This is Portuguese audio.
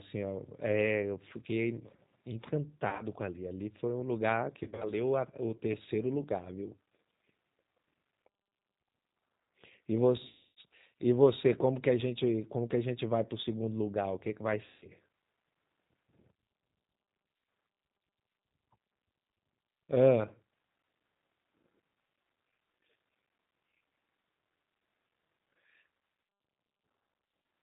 assim, ó, é, eu fiquei encantado com ali. Ali foi um lugar que valeu a- o terceiro lugar, viu? E você, e você, como que a gente, como que a gente vai pro segundo lugar? O que que vai ser? Ah,